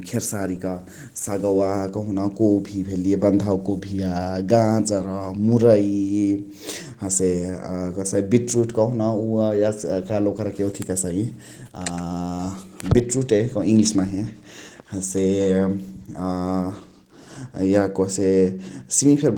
खेर्सारिक सगवा कहुन कोभिक भेलिय, बन्धावा कोभि, गाजर मुरइ । हसे कथसाइ बिटरुट कहुन उअ याज कालु ओकरके ओथी कहसाइ अ बिट्रुटे इङलिश माहे । हसे अ याको हसे सिमिया फेरी